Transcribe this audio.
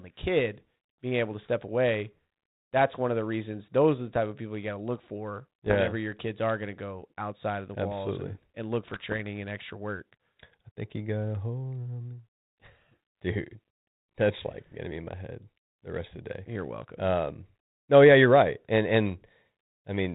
the kid, being able to step away, that's one of the reasons. Those are the type of people you got to look for yeah. whenever your kids are going to go outside of the walls and, and, look for training and extra work. I think you got a hold on me, dude. That's like gonna be in my head the rest of the day. You're welcome. Um, no, yeah, you're right. And and I mean,